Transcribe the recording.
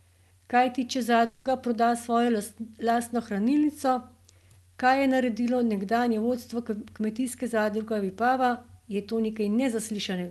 Kajti če zadruga proda svojo lastno hranilnico, kar je naredilo nekdanje vodstvo Kmetijske zadruge Vipava, je to nekaj nezaslišanega!